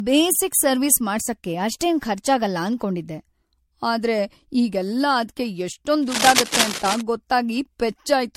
Basic service ಮಾಡ್ಸಕ್ಕೆ ಅಷ್ಟೇನ್‌ ಖರ್ಚಾಗಲ್ಲ ಅನ್ಕೊಂಡಿದ್ದೆ, ಆದ್ರೆ ಈಗೆಲ್ಲ ಅದ್ಕೇ ಎಷ್ಟೊಂದ್‌ ದುಡ್ಡಾಗತ್ತೆ ಅಂತ ಗೊತ್ತಾಗಿ ಪೆಚ್ಚಾಯ್ತು.